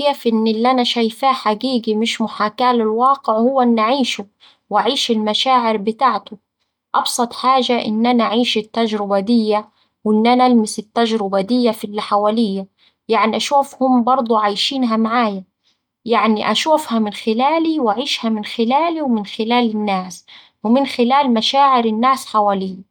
كيف إن اللي أنا شايفاه حقيقي مش محاكاة للواقع هو إني أعيشه وأعيش المشاعر بتاعته، أبسط حاجة إن أنا أعيش التجربة دية وإن أنا ألمس التجربة دية في اللي حواليا يعني أشوفهم برده عايشينها معايا. يعني أشوفها من خلالي وأعيشها من خلالي ومن خلال الناس ومن خلال مشاعر الناس حواليا.